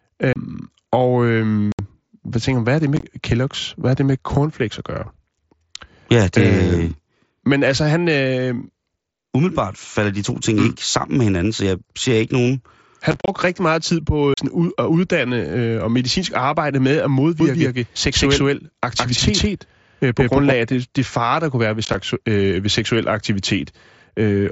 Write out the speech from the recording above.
Øhm, og øhm, hvad tænker hvad er det med Kellogg's? Hvad er det med cornflakes at gøre? Ja, det... Øh, men altså, han... Øh... Umiddelbart falder de to ting mm. ikke sammen med hinanden, så jeg ser ikke nogen... Han brugte rigtig meget tid på sådan ud, at uddanne øh, og medicinsk arbejde med at modvirke seksuel aktivitet øh, på grundlag af det, det fare, der kunne være ved, seksu, øh, ved seksuel aktivitet. Øh,